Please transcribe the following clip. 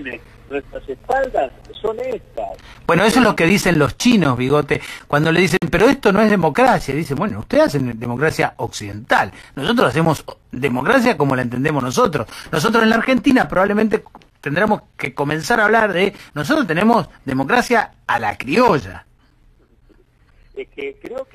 nuestras espaldas son estas. Bueno, eso es lo que dicen los chinos, bigote, cuando le dicen, pero esto no es democracia. Dicen, bueno, ustedes hacen democracia occidental, nosotros hacemos democracia como la entendemos nosotros. Nosotros en la Argentina probablemente tendremos que comenzar a hablar de, nosotros tenemos democracia a la criolla. Es que creo que